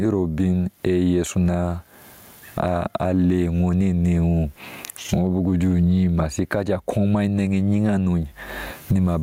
iri obiŋ eye shuna lee no ni enino no buku jɛɛ unyii masika ja komjwa enegwe nyinano nima